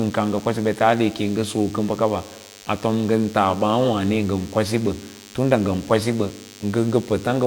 kas kwasi bets ate kiyi nga sokə bəkaba atom ngan tas baà wààn ngan kwasi bə tunda ngan kwasi ɓan ngə pets nga